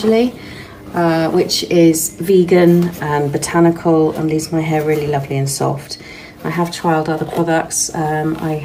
uh, which is vegan and botanical and leaves my hair really lovely and soft. I have trialled other products. Um, I